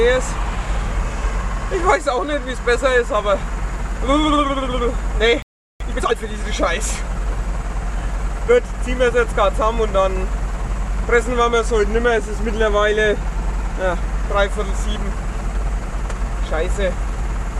leer ist, ich weiß auch nicht, wie es besser ist, aber nee, ich bin zu alt für diesen Scheiß. Gut, ziehen wir es jetzt gerade zusammen und dann pressen wir es heute halt nicht mehr. Es ist mittlerweile ja, dreiviertel sieben. Scheiße, es